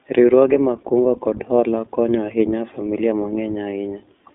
riwruoge mag kungo kod hola konyo ahinya familia mang'eny ahinya